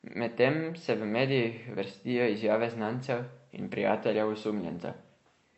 Medtem se v medijih vrstijo izjave znancev in prijateljev osumljenca.